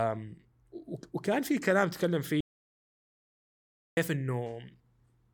آه وكان في كلام تكلم فيه كيف انه